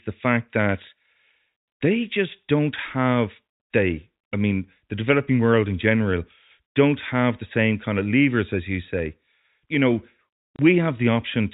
the fact that they just don't have they i mean the developing world in general don't have the same kind of levers as you say you know we have the option